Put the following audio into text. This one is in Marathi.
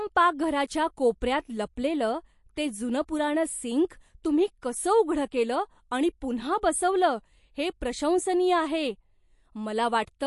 स्वयंपाकघराच्या कोपऱ्यात लपलेलं ते जुनंपुराणं सिंक तुम्ही कसं उघडं केलं आणि पुन्हा बसवलं हे प्रशंसनीय आहे. मला वाटतं